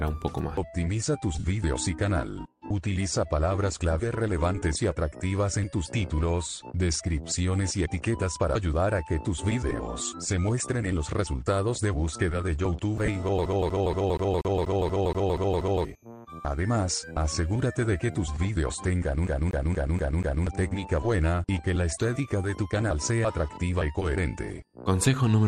un poco más. Optimiza tus videos y canal. Utiliza palabras clave relevantes y atractivas en tus títulos, descripciones y etiquetas para ayudar a que tus videos se muestren en los resultados de búsqueda de YouTube y e Google. Además, asegúrate de que tus videos tengan una técnica buena y que la estética de tu canal sea atractiva y coherente. Consejo número